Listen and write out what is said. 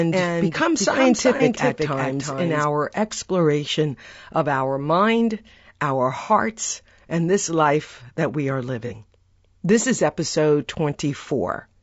and become scientific at times in our exploration of our mind, our hearts, and this life that we are living. This is episode 24